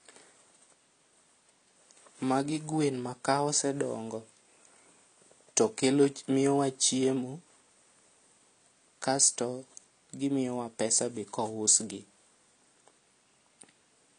Magi gwen ma ka osedongo to kelo miyowa chiemo kasto gimiyo wa pesa be kousgi.